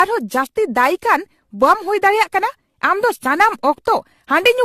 ᱟᱨᱦᱚᱸ ᱡᱟᱹᱥᱛᱤ ᱫᱟᱹᱭᱤᱠ ᱟᱱ ᱵᱟᱢ ᱦᱩᱭ ᱫᱟᱲᱮᱭᱟᱜ ᱠᱟᱱᱟ ? ᱟᱢ ᱫᱚ ᱥᱟᱱᱟᱢ ᱚᱠᱛᱚ ᱦᱟᱹᱰᱤ ᱧᱩ